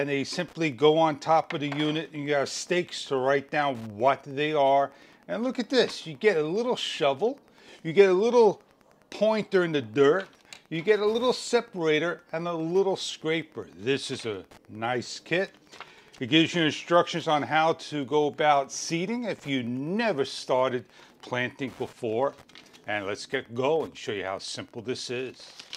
they simply go on top of the unit and you have stakes to write down what they are. And look at this, you get a little shovel, you get a little pointer in the dirt, you get a little separator and a little scraper. This is a nice kit. It gives you instructions on how to go about seeding if you never started planting before. And let's get going, show you how simple this is.